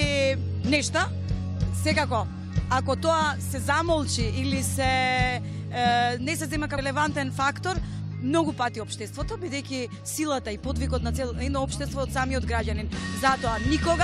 нешта. Секако, ако тоа се замолчи или се е, не се зема како релевантен фактор, многу пати општеството, бидејќи силата и подвикот на цело едно општество од самиот граѓанин. Затоа никогаш